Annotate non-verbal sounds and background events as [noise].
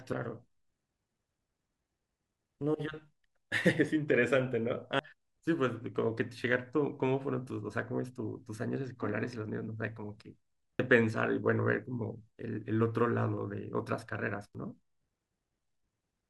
exacto, claro. No, yo, [laughs] es interesante, ¿no? Sí, pues como que llegar tú, cómo fueron tus, o sea, cómo es tu- tus años escolares y los míos, no sé, como que pensar y bueno, ver como el, el otro lado de otras carreras, por ¿no?